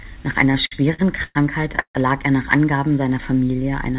Nach einer schweren Krankheit erlag er nach Angaben seiner Familie einer